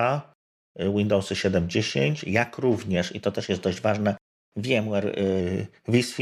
Windowsy 7.10, jak również, i to też jest dość ważne, VMware VSphere,